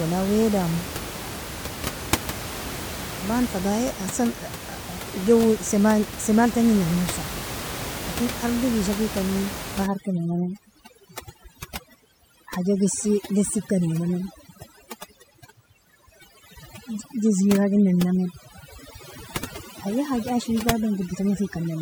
wala weadamu. Taban fadai assan jowi semal semal tagninani hussan, lakin ardill ishafikani, baharka neinamen, haja gissi desika neinamen, jaziraga nanamen, ayyi haja ashriga adem gudo tagnafika nalin